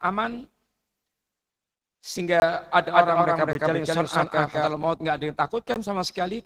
aman. Sehingga ada orang mereka berjalan ah, ke hadal maut, nggak ada yang takutkan sama sekali